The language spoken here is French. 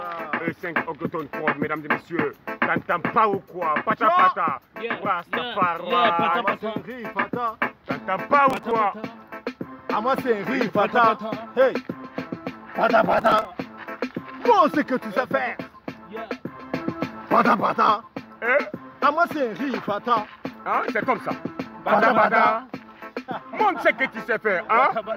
e 5 Octotone mesdames et messieurs. T'entends pas ou quoi Pata Pata. Rastafara. Pata T'entends pas ou quoi À moi, c'est Henri Pata. Hey. Pata Pata. Bon, ce que tu sais faire. Bata bata. Hein? Eh? À moi, c'est un rire, bata. Hein? C'est comme ça. Bata bata. Montre ce que tu sais faire, hein?